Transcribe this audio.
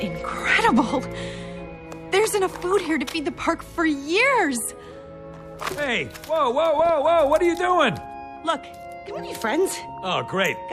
incredible. There's enough food here to feed the park for years. Hey, whoa, whoa, whoa, whoa, what are you doing? Look, can we be friends? Oh, great.